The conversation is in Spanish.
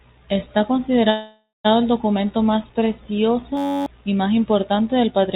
Está considerado el documento más precioso y más importante del